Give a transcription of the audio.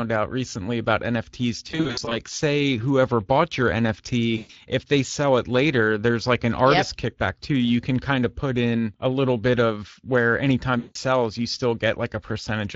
out recently about NFTs too is like, say, whoever whoever bought your NFT, if they sell it later, there's like an artist yep. kickback too. You can kind of put in a little bit of where anytime sells, you still get like a percentage